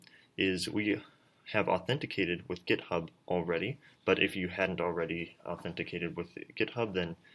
is we have authenticated with GitHub already, but if you hadn't already authenticated with GitHub, then